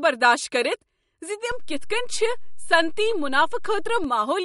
برداشت کٔرتھ ز تم کتھ کٔنۍ چھ صنعتی منافہٕ خٲطرٕ ماحولیٲتی